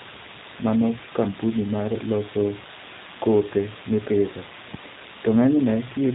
mano kampuni maloso kothe mipidho, to ng'eny ne kiyudo